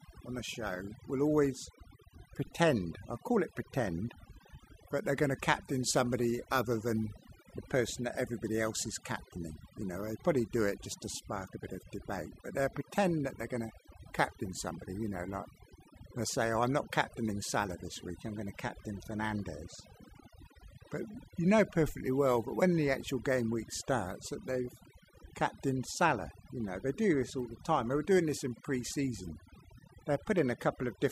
on a show will always pretend, i call it pretend, that they're going to captain somebody other than the person that everybody else is captaining. You know, they probably do it just to spark a bit of debate, but they'll pretend that they're going to captain somebody, you know, like they'll say, oh, I'm not captaining Salah this week, I'm going to captain Fernandes. But you know perfectly well that when the actual game week starts, that they've captained Salah. You know, they do this all the time. They were doing this in pre season they're putting a couple of